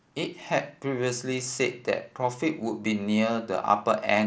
it had previously said that profit would be near the upper end